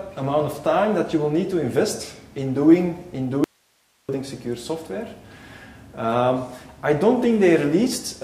amount of time that you will need to invest in doing, in doing building secure software. Um, I don't think they released